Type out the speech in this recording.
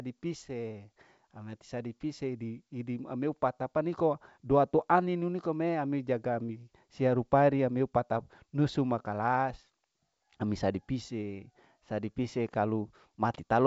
pise, amati sadi pise di hidi ameu patapa niko duato aninu nikome ami jaga mi sia rupari ameu pata nusu ma kalas ami sadi pise, sadi pise kalu mati